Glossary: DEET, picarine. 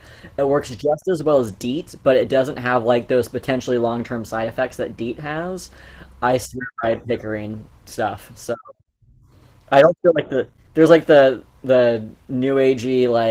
it works just as well as DEET, but it doesn't have like those potentially long term side effects that DEET has. I swear by picarine stuff. So I don't feel like the there's like the the new agey like